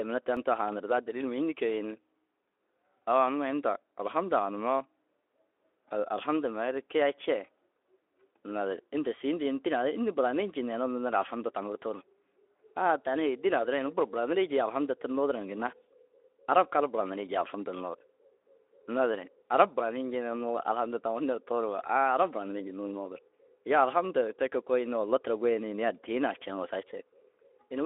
ai mire tan to haanirdaa dêlilma înni kee? Yi ni au amai inta alhamdû haanimmoo al alhamdû mire ri kiyai cee. Naazire inta sîndi ini dînaa duro înni buranii cii neere unnu nir alhamdû taŋu ru tuurum? Aa tani dîna duro ini buru buranirii jii alhamdû tir nuudiriŋa ginna arab kal buranirii jii alhamdû nuudur. Naazire arab buranii ñii unnu alhamdû taŋu ru nir? Aa arab buranirii jii unnu nuudur. Iyoo alhamdû ai te keekoo yi ni ollo tira goyi ni inii addii naa cen wusaa cen. Ini